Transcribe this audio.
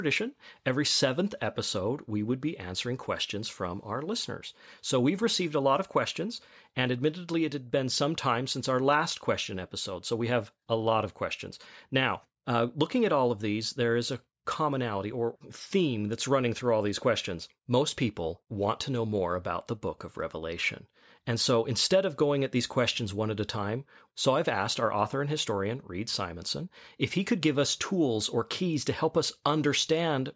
tradition, every seventh episode, we would be answering questions from our listeners. So, we've received a lot of questions, and admittedly, it had been some time since our last question episode. So, we have a lot of questions. Now, uh, looking at all of these, there is a commonality or theme that's running through all these questions. Most people want to know more about the book of Revelation. And so instead of going at these questions one at a time, so I've asked our author and historian, Reed Simonson, if he could give us tools or keys to help us understand